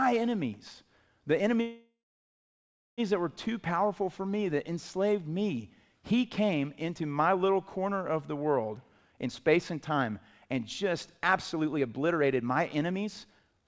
enemies, the enemies that were too powerful for me, that enslaved me. He came into my little corner of the world in space and time and just absolutely obliterated my enemies.